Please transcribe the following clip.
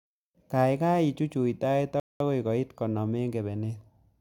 Gaigai ichuchuch tait agoi koit konom eng kebenet